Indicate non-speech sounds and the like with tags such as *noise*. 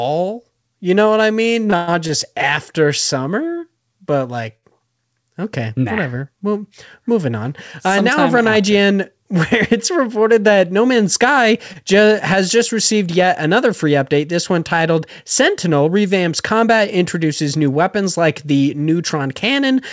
you know what I mean? Not just after summer, but like okay, nah. whatever. Well, moving on. Uh, now over on IGN *laughs* where it's reported that No Man's Sky ju- has just received yet another free update, this one titled Sentinel Revamps Combat, introduces new weapons like the Neutron Cannon,